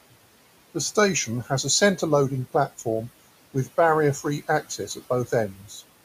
The station has a center-loading platform with barrier-free access at both ends.